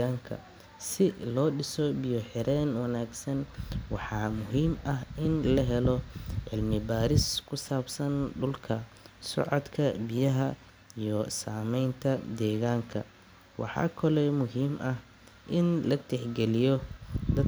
deegaanka. Si loo dhiso biyo-xireen wanaagsan, waxaa muhiim ah in la helo cilmibaaris ku saabsan dhulka, socodka biyaha, iyo saamaynta deegaanka. Waxaa kaloo muhiim ah in la tixgeliyo dadka